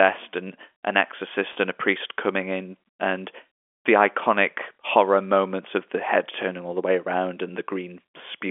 possessed and an exorcist and a priest coming in and the iconic horror moments of the head turning all the way around and the green spewy